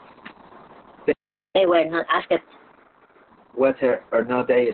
They were not asked whether or not they